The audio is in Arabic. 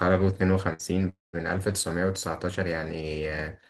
خرجوا 52 من 1919 يعني آه،